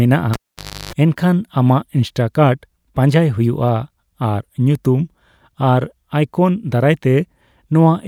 ᱢᱮᱱᱟᱜᱼᱟ, ᱮᱱᱠᱷᱟᱱ ᱟᱢᱟᱜ ''ᱤᱱᱥᱴᱟᱠᱟᱨᱴ'' ᱯᱟᱸᱡᱟᱭ ᱦᱩᱭᱩᱜᱼᱟ ᱟᱨ ᱧᱩᱛᱩᱢ ᱟᱨ ᱟᱭᱠᱚᱱ ᱫᱟᱨᱟᱭ ᱛᱮ ᱱᱚᱣᱟ